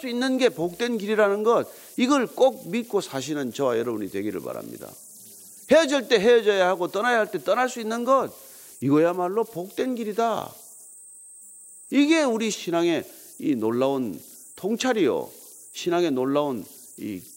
있는 게 복된 길이라는 것, 이걸 꼭 믿고 사시는 저와 여러분이 되기를 바랍니다. 헤어질 때 헤어져야 하고 떠나야 할 때 떠날 수 있는 것, 이거야말로 복된 길이다. 이게 우리 신앙의 이 놀라운 통찰이요. 신앙의 놀라운 이